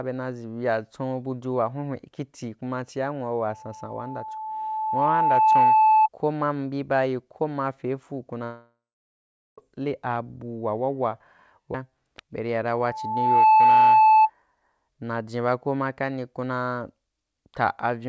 bena ya tsun bujuwa hwen-hwen ki ti kuma chia nwuwuwa sansan waanda chon ba nwuawuwaa mnda chon ko mma bī ba ye ko ma fefu kura dole abu wa wawa beria ya ra wa chidoniyo kuna najin ba koma kani kuna ta